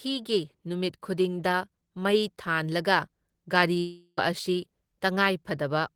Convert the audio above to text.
ꯆꯍꯤꯒꯤ ꯅꯨꯃꯤꯠ ꯈꯨꯗꯤꯡꯗ ꯃꯩ ꯊꯥꯟꯂꯒ ꯒꯥꯔꯤ ꯑꯁꯤ ꯇꯉꯥꯏꯐꯗꯕ